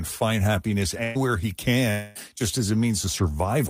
find happiness anywhere he can, just as a means of survival.